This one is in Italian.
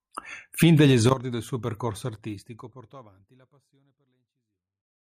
Fin dagli esordi del suo percorso artistico portò avanti la passione per le incisioni.